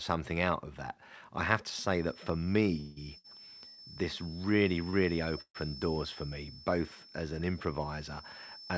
something out of that. I have to say that for me, this really, really opened doors for me, both as an improviser and as an arranger